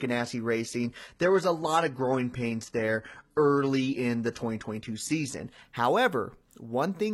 Ganassi Racing. There was a lot of growing pains there early in the 2022 season. However, one thing